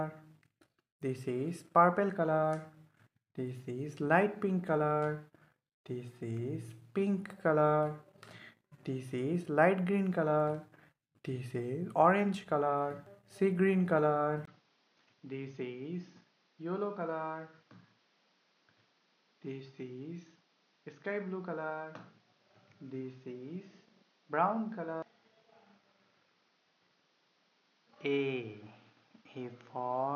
this is purple color this is light pink color this is pink color this is light green color this is orange color sea green color this is yellow color this is sky blue color this is brown color a a for